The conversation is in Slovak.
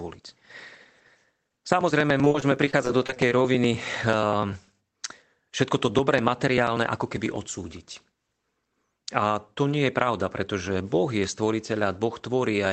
zvoliť. Samozrejme, môžeme prichádzať do takej roviny eh, všetko to dobré materiálne ako keby odsúdiť. A to nie je pravda, pretože Boh je stvoriteľ a Boh tvorí aj